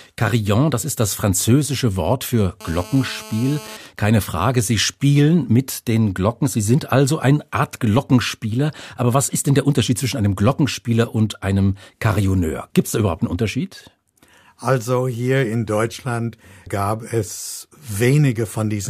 Carillon, das ist das französische Wort für Glockenspiel. Keine Frage, Sie spielen mit den Glocken. Sie sind also eine Art Glockenspieler. Aber was ist denn der Unterschied zwischen einem Glockenspieler und einem Carillonneur? Gibt es da überhaupt einen Unterschied? Also hier in Deutschland gab es wenige von diesen